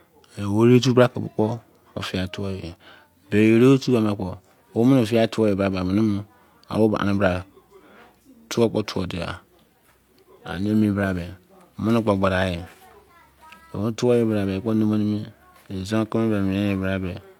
owei ofu brake me kpo fia tuo. bin ere tu ama kpo omene fia tuo doh ba. omene mu. ani. bra tuo kpo tuo dei ani emi bra me. gbafe kpo gbafe ya. Kpo numm me